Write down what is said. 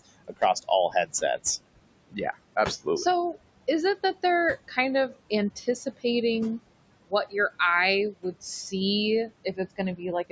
across all headsets. Yeah, absolutely. So, is it that they're kind of anticipating what your eye would see if it's going to be like